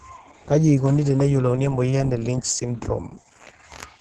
kaji eikoni teneyiolouni emoyian e Lynch syndrome?